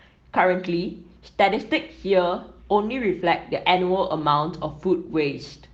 currently statistics here only reflect the annual amount of food waste